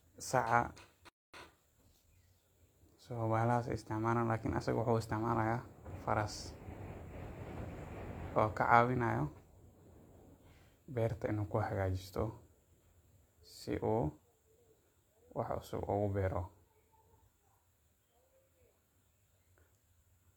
saca somali waxas ayey isticmalan lakin isaga hada wuxuu isticmali haya faras oo ka cawinayo berta in u ku hagajisto si wax un u ogu beero.